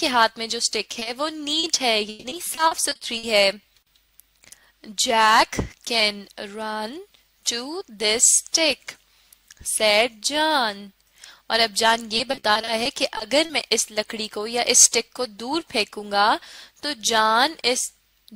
के हाथ में जो स्टिक है वो नीट है यानी साफ सुथरी है Jack can run to this stick said John और अब जॉन ये बता रहा है कि अगर मैं इस लकड़ी को या इस स्टिक को दूर फेंकूंगा तो जॉन इस